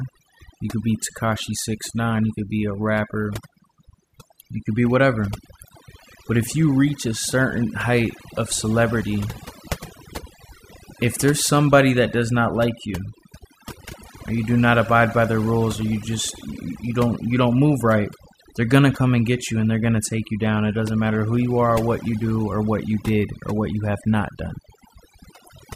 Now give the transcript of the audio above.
You could be Tekashi Six Nine. You could be a rapper. You could be whatever. But if you reach a certain height of celebrity, if there's somebody that does not like you, or you do not abide by the rules, or you just you don't you don't move right, they're going to come and get you and they're going to take you down. It doesn't matter who you are, or what you do, or what you did, or what you have not done.